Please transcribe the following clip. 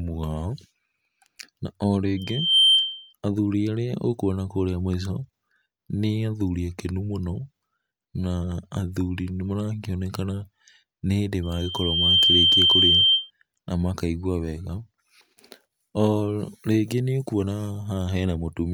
mamũ wao na o rĩngĩ athũri arĩa ũkona kũrĩa mwĩco, nĩ athũri akenũ mũno na athũri marakĩonekana nĩ hĩndĩ magĩkorwo makĩrĩkĩa kũrĩa na makaigũa wega. O rĩngĩ nĩũkũona haha hena mũtũmia